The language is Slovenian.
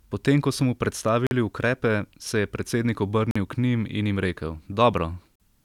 Potem ko so mu predstavili ukrepe, se je predsednik obrnil k njim in jim rekel: 'Dobro!